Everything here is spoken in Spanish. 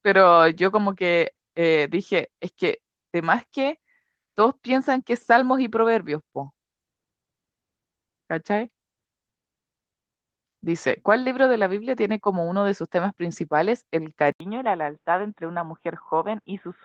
pero yo como que eh, dije, es que, de más que todos piensan que es Salmos y Proverbios, po, ¿cachai? Dice, ¿cuál libro de la Biblia tiene como uno de sus temas principales el cariño y la lealtad entre una mujer joven y su